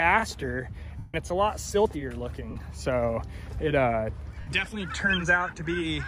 faster it's a lot siltier looking. So it uh, definitely turns out to be